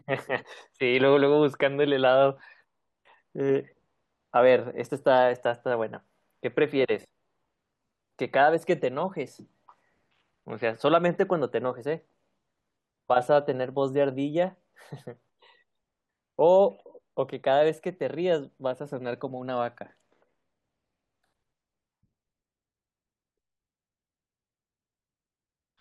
Sí, luego, luego buscando el helado. Eh, a ver, esta está, esta está buena. ¿Qué prefieres? Que cada vez que te enojes, o sea, solamente cuando te enojes, ¿eh? ¿Vas a tener voz de ardilla? O, o que cada vez que te rías vas a sonar como una vaca.